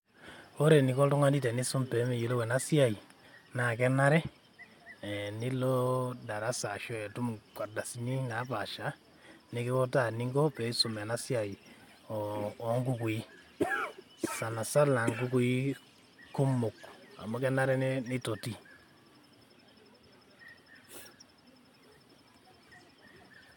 Ore eniko oltungani teneisum peyiolou ena siai kenare nilo darasa arashu itum nkardasini napaasha nikiuta eninko ena ena siai oo nkukui Sanasana nkukui oo amu kenare neitotii [break]